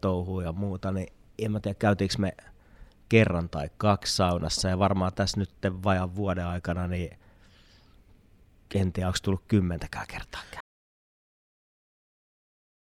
touhua ja muuta, niin en mä tiedä käytiinkö me kerran tai kaksi saunassa ja varmaan tässä nyt vajan vuoden aikana niin en tiedä, onko tullut kymmentäkään kertaa